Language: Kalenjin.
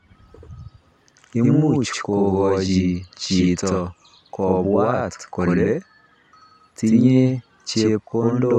imuch kokochi chito kobwat kolee tinye chepkondok